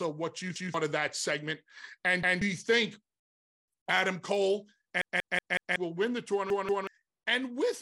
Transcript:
what you thought of that segment. And do you think Adam Cole and MJF will win the tournament? And with